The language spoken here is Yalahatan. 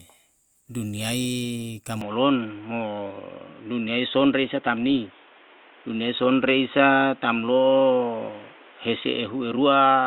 dunyai kamulon mo dunyai sonre isa tamni, dunyai sonre isa tam lo'o hese ehu erua